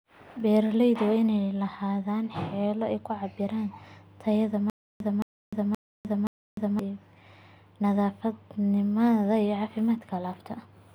Beeralayda waa inay lahaadaan xeelado ay ku cabbiraan tayada nadiifnimada iyo caafimaadka alaabta.